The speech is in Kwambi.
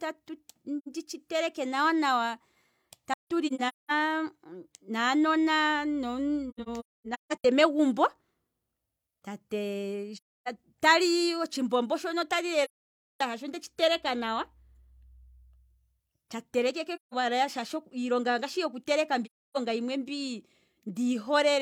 tatu li naa- naa nona noo natate megumbi, tate tali otshithima shoka shaashi ondetshi teleka nawa, iilonga mbyono yoku teleka iilonga ndiyi hole